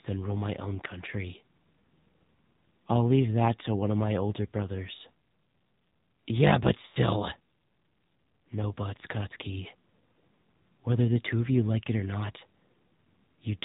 than rule my own country. I'll leave that to one of my older brothers. Yeah, but still. No buts, Katsuki. Whether the two of you like it or not, you